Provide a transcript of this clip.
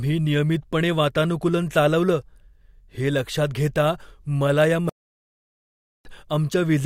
आम्ही नियमितपणे वातानुकूलन चालवलं हे लक्षात घेता मला या आमच्या